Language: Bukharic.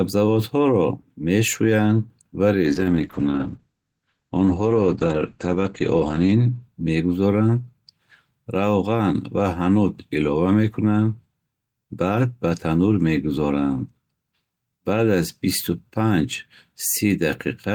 Сабзавотҳоро мешӯянд ва реза мекунанд. Онҳоро дар табақи оҳанин мегузоранд. Равған ва ҳанут илова мекунанд. Баъд ба танӯр мегузоранд. Пас аз бисту панҷ си дақиқа